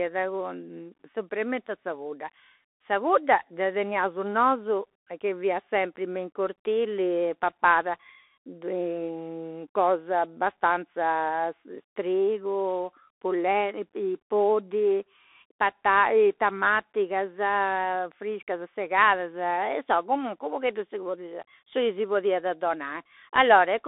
fadiat cun su preimentu de sa pudda. Sa pudda dda teniaus nosu chi fiat sempri me in cortili, papat cosa abastanza, trigu pulenta, poddi, patata, tamatigas, friscas segadas, insoma comunque u' si podia su chi si podiat donai. Allora